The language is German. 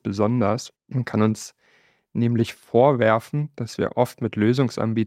besonders und kann uns nämlich vorwerfen, dass wir oft mit Lösungsanbietern